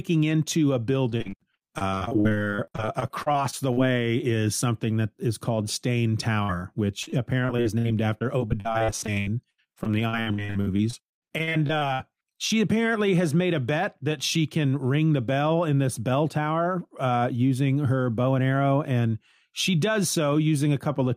into a building uh, where uh, across the way is something that is called Stane Tower, which apparently is named after Obadiah Stane from the Iron Man movies. And uh, she apparently has made a bet that she can ring the bell in this bell tower uh, using her bow and arrow. And she does so using a couple of